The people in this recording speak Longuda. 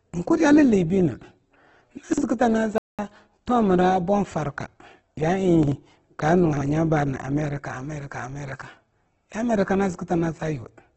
kurya libina na zikita na za tomura boofarka ya ih kanu ba ara nya bu America - America ya America na zikitana na zayuwo,